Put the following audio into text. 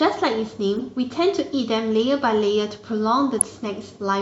just like its name we tend to eat them layer by layer to prolong the snack's